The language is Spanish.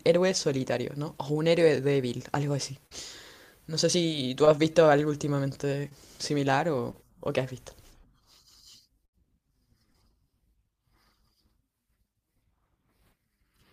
héroe solitario, ¿no? O un héroe débil, algo así. No sé si tú has visto algo últimamente similar o, o qué has visto.